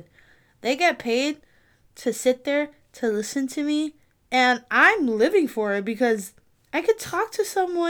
they get paid to sit there, to listen to me, and I'm living for it because I could talk to someone